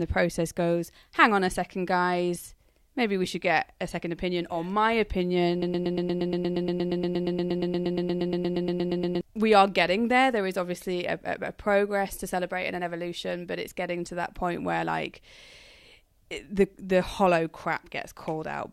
the process goes hang on a second guys maybe we should get a second opinion or my opinion we are getting there there is obviously a, a, a progress to celebrate and an evolution but it's getting to that point where like the the hollow crap gets called out